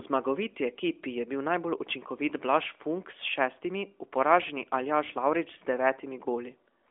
zmagoviti ekipi je bil najbolj učinkovit Blaž Funk s šestimi, v poraženi Aljaž Lavrič z devetimi goli.